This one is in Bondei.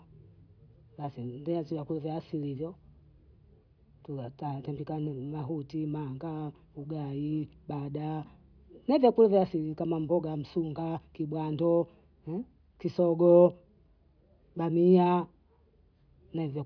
basi ndo nasi vyakula vya asili hivyo, kula tampika mi mwahuti, manga. ugai. bada, na vyakula vya asili kama mboga msunga, kibwando, kisogo, bamia, ni